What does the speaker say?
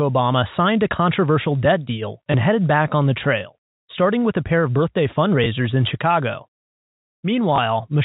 Obama signed a controversial debt deal and headed back on the trail, starting with a pair of birthday fundraisers in Chicago. Meanwhile,